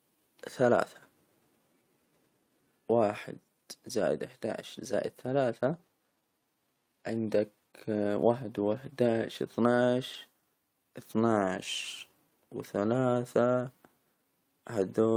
ثلاثة. واحد + احدى عشر + ثلاثة. عندك واحد واحدى عشر، اثنى عشر-اثنى عشر وثلاثة.